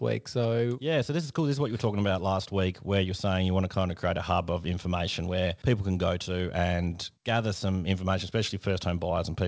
week. So yeah, so this is cool. This is what you were talking about last week, where you're saying you want to kind of create a hub of information where people can go to and gather some information, especially first-home buyers and